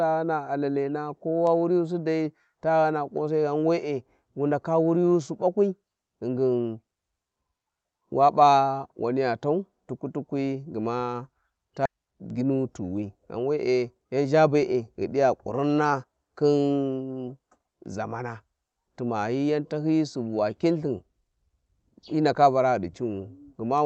ta ghana aleleng ko wa wurijusi clai ta ghana kosal, ghan we 'e wy ridales wurijusi bakuwi ghingin wa pia waniya tay tulkuri- tukwi ama ginu tighuwi ghan we'e, yan zha bee ghi dija kurinna lahin zamana tuma ni yan tahyıyı, subu wa kinttiin hi ndaka vara ghicinwu, gma